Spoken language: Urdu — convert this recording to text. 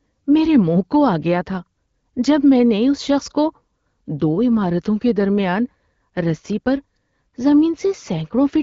میرے منہ کو آ گیا تھا جب میں نے اس شخص کو دو عمارتوں کے درمیان رسی پر زمین سے سینکڑوں فٹ